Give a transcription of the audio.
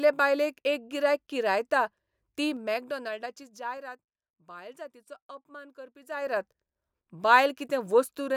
बायलेक एक गिरायक किरायता ती मॅकडॉनाल्डाची जायरात बायलजातीचो अपमान करपी जायरात, बायल कितें वस्तू